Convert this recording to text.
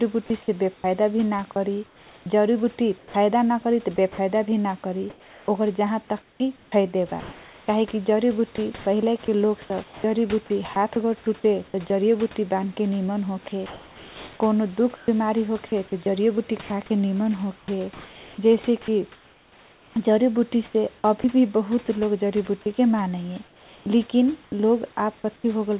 जड़ीबूटी बेफाइड वी न करी फाइदा न कड़ी त बेफाइड वी न करी । ओकर जहा तक के फाइदा ब कहेके पहिला के लोग सब कॉनो हाथ गोर टूटे त जड़ीबूटी से ठीक होखे दुख बीमारी होके त जड़ीबूटी से निमन हओके। जैसे की जड़ीबूटी से आवी वी बहुत आदमी सब जदबूती के मनैया लेकिन लोग आ कथी होगेल